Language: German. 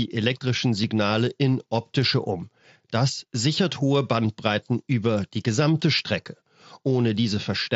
die elektrischen Signale in optische um. Das sichert hohe Bandbreiten über die gesamte Strecke. Ohne diese